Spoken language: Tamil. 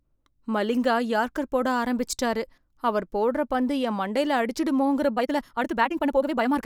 மலிங்கா யார்கர் போட ஆரம்பிச்சிட்டாரு, அவர் போடுற பந்து என் மண்டைல அடிச்சிடுமோங்கற பயத்துல அடுத்து பேட்டிங் பண்ண போகவே பயமா இருக்கு.